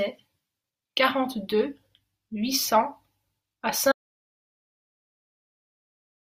quarante-deux, huit cents à